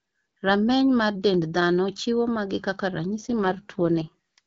Rameny mar dend dhano chiwo magi kaka ranyisis mar tuo ni.